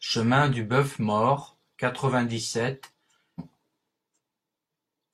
Chemin du Boeuf Mort, quatre-vingt-dix-sept,